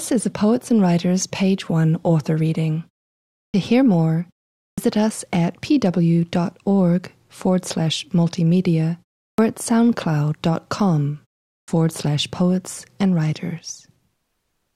is a Poets and Writers Page 1 author reading. To hear more, visit us at pw.org forward slash multimedia or at soundcloud.com forward slash poets and writers.